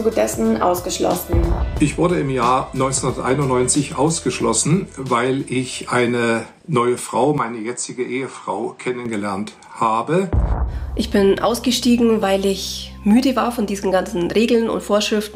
dessen ausgeschlossen. Ich wurde im Jahr 1991 ausgeschlossen, weil ich eine neue Frau, meine jetzige Ehefrau, kennengelernt habe. Ich bin ausgestiegen, weil ich müde war von diesen ganzen Regeln und Vorschriften,